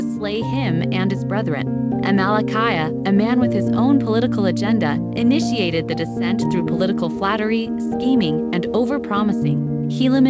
slay him and his brethren. Amalickiah, a man with his own political agenda, initiated the dissent through political flattery, scheming, and overpromising. Helaman's